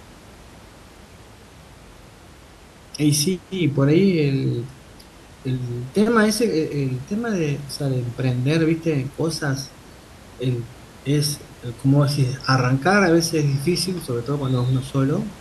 Y sí, y por ahí El tema ese, eh, el tema de, o sea, de emprender, viste, cosas, el- es, eh, como decís, arrancar a veces es difícil, sobre todo cuando es uno solo,